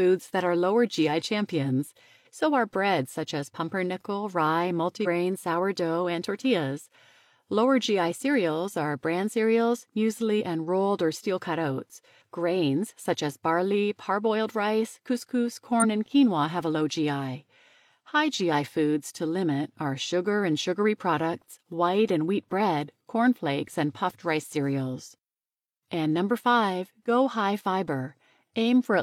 foods that are lower GI champions. So are breads such as pumpernickel, rye, multigrain, sourdough, and tortillas. Lower GI cereals are bran cereals, muesli, and rolled or steel cut oats. Grains, such as barley, parboiled rice, couscous, corn, and quinoa, have a low GI. High GI foods to limit are sugar and sugary products, white and wheat bread, cornflakes, and puffed rice cereals. And number five, go high fiber. Aim for at